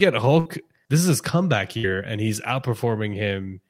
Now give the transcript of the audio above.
Hulk. This is his comeback year, and he's outperforming him